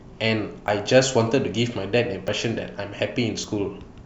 and I just wanted to give my dad impression that I'm happy in school